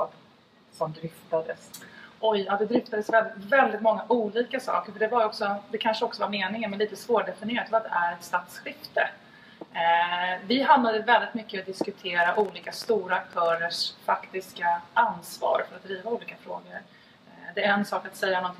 som dryftades? Oj, ja, det dryftades väldigt, många olika saker. För det, var också, det kanske också var meningen, men lite svårdefinierat. Vad är ett statsskifte? Eh, vi hamnade väldigt mycket att diskutera olika stora aktörers faktiska ansvar för att driva olika frågor. Eh, det är en sak att säga någonting